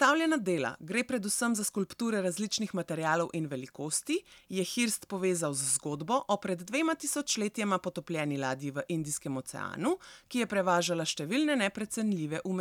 Razstavljena dela, gre predvsem za skulpture različnih materialov in velikosti, je Hirst povezal z zgodbo o pred dvema tisočletjema potopljeni ladji v Indijskem oceanu, ki je prevažala številne neprecenljive